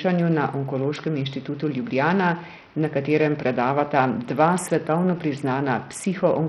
srečanju na Onkološkem inštitutu Ljubljana, na katerem predavata dva svetovno priznana